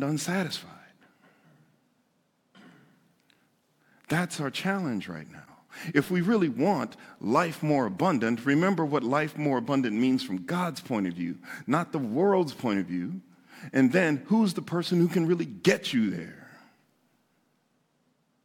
unsatisfied. That's our challenge right now. If we really want life more abundant, remember what life more abundant means from God's point of view, not the world's point of view. And then who's the person who can really get you there?